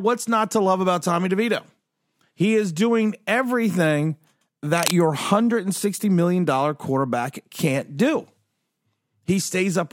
what's not to love about Tommy DeVito? He is doing everything that your $160 million quarterback can't do. He stays